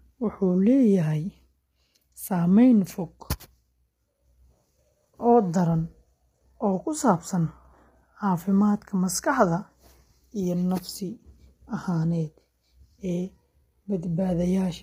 wuxuu leeyahay saamayn fog oo daran oo ku saabsan caafimaadka maskaxda iyo nafsi ahaaneed ee badbaadayaasha.